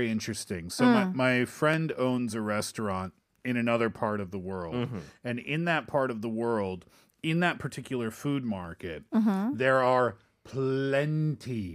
interesting. So, mm. my, my friend owns a restaurant in another part of the world. Mm-hmm. And in that part of the world, in that particular food market, mm-hmm. there are plenty